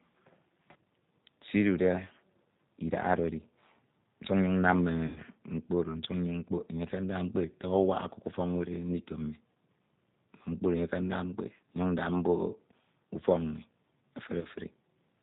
idude idahaoro edi nsuk nnyoñ nnam mme mkpo oro, nsuk mkpok, enye ke ndu mkpo ata ediwak ọkuk ufọk nwed nno ndito mmi nyuñ nda mbok ufọk nni- efuri efuri,